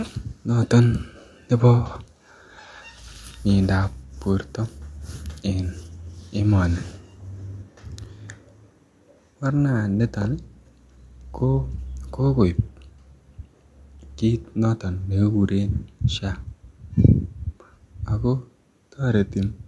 noton nebo miendap borto en emoni, morna niton ko kokoib kit noton nekikuren SHA ako toreti ako toreti